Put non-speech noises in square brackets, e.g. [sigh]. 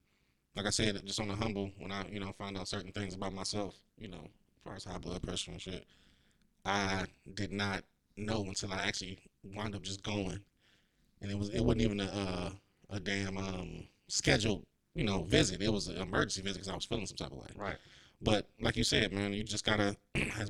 like I said, just on the humble, when I you know find out certain things about myself, you know, as far as high blood pressure and shit, I did not know until I actually wind up just going, and it was it wasn't even a uh, a damn um scheduled you know, visit. It was an emergency visit because I was feeling some type of way. Right. But like you said, man, you just gotta, [clears throat] as